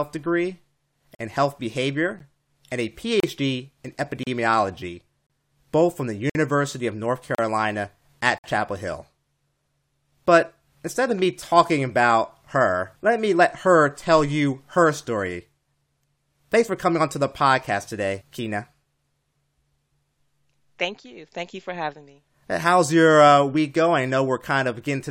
degree in Health Behavior and a PhD in epidemiology, both from the University of North Carolina at Chapel Hill. But instead of me talking about her, let me let her tell you her story. Thanks for coming onto the podcast today, Kyna. Thank you. Thank you for having me. Uh, how's your uh, week going? I know we're kind of getting to